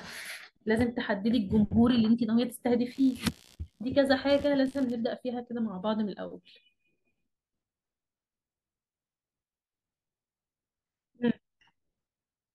لازم تحددي الجمهور اللي انت ناوية تستهدفيه دي كذا حاجة لازم نبدأ فيها كده مع بعض من الأول مم.